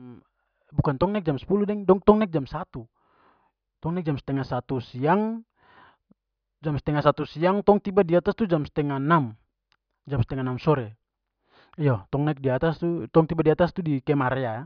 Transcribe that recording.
bukan tong naik jam sepuluh deng, dong-tong naik jam satu. Tong naik jam setengah satu siang- jam setengah satu siang, tong tiba di atas itu jam setengah enam- jam setengah enam sore. Iyo, tong naik di atas tu tong tiba di atas tu, di camp area ya,